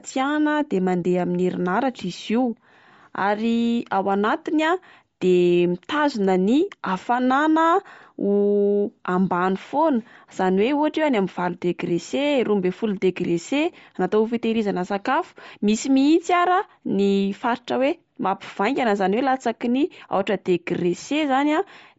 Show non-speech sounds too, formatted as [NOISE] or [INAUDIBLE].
fapangatsiahana de mandeha amin'ny herin'aratra izy io, ary ao anatiny a de mitazona ny afanana ho [HESITATION] ambany foana izany oe ohatra oe any amin'ny valo degré celsius, roambefilo degré celsius natao ho fitehirizana sakafo, misy mihitsy ary a ny faritra oe mampivaingana izany oe latsaky ny aotra degré celsius zany a